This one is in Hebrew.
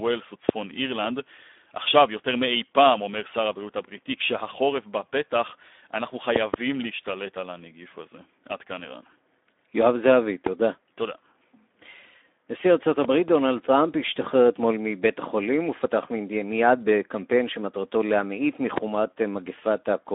ווילס וצפון אירלנד. עכשיו, יותר מאי פעם, אומר שר הבריאות הבריטי, כשהחורף בפתח, אנחנו חייבים להשתלט על הנגיף הזה. עד כאן, ערן. יואב זהבי, תודה. תודה. נשיא ארצות הברית דונלד טראמפ השתחרר אתמול מבית החולים ופתח מיד בקמפיין שמטרתו להמעיט מחומרת מגפת